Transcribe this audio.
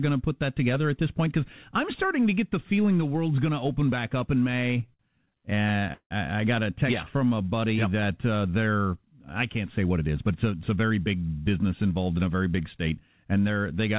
going to put that together at this point? Because I'm starting to get the feeling the world's going to open back up in May. Uh, I, I got a text yeah. from a buddy yep. that uh, they're I can't say what it is, but it's a it's a very big business involved in a very big state and they're they got